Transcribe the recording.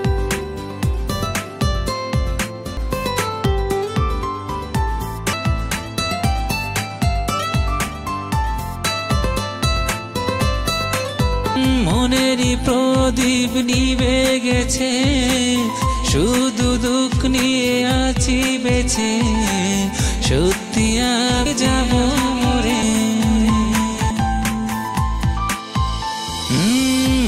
নিয়ে আছি বেছে সত্যি আমি যাব মরে